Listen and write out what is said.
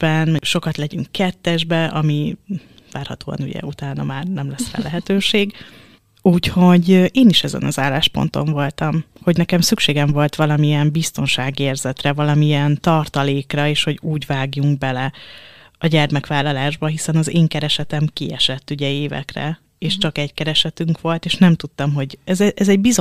sokat legyünk kettesben, ami várhatóan ugye utána már nem lesz rá lehetőség. Úgyhogy én is ezen az állásponton voltam, hogy nekem szükségem volt valamilyen biztonságérzetre, valamilyen tartalékra, és hogy úgy vágjunk bele a gyermekvállalásba, hiszen az én keresetem kiesett ugye évekre, és mhm. csak egy keresetünk volt, és nem tudtam, hogy ez, ez egy